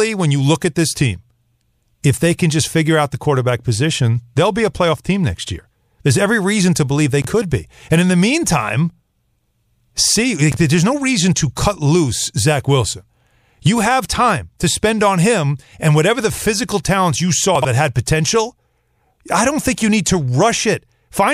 when you look at this team, if they can just figure out the quarterback position, they'll be a playoff team next year. There's every reason to believe they could be. And in the meantime, see, like, there's no reason to cut loose Zach Wilson. You have time to spend on him and whatever the physical talents you saw that had potential. I don't think you need to rush it. Find